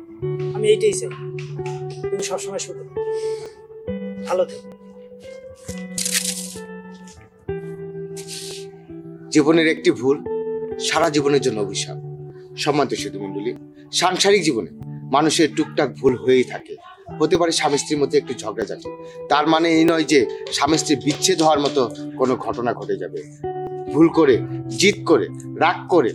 আমি এইটাই চাই তুমি সবসময় সুখে ভালো থাকো জীবনের একটি ভুল সারা জীবনের জন্য অভিশাপ সম্মানিত সেতু মন্ডলী সাংসারিক জীবনে মানুষের টুকটাক ভুল হয়েই থাকে হতে পারে স্বামী স্ত্রীর মধ্যে একটু ঝগড়া যাচ্ছে তার মানে এই নয় যে স্বামী স্ত্রী বিচ্ছেদ হওয়ার মতো কোনো ঘটনা ঘটে যাবে ভুল করে জিত করে রাগ করে